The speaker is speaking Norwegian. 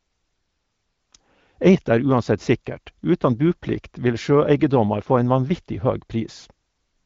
Eitt er uansett sikkert, utan buplikt vil sjøeigedomar få ein vanvittig høg pris.